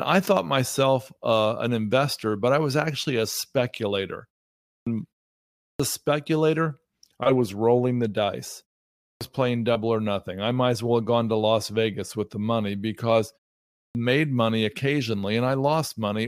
I thought myself uh, an investor, but I was actually a speculator. And a speculator, I was rolling the dice. was playing double or nothing. I might as well have gone to Las Vegas with the money because made money occasionally and I lost money